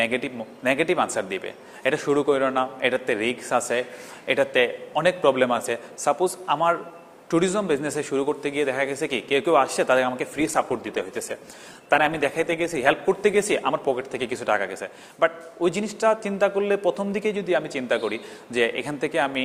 negative negative answer দিবে এটা শুরু করো না এটাতে রিক্স আছে এটাতে অনেক প্রবলেম আছে সাপোজ আমার ট্যুরিজম বিজনেসে শুরু করতে গিয়ে দেখা গেছে কি কেউ কেউ আসছে তাদের আমাকে ফ্রি সাপোর্ট দিতে হইতেছে তাহলে আমি দেখাইতে গেছি হেল্প করতে গেছি আমার পকেট থেকে কিছু টাকা গেছে বাট ওই জিনিসটা চিন্তা করলে প্রথম দিকে যদি আমি চিন্তা করি যে এখান থেকে আমি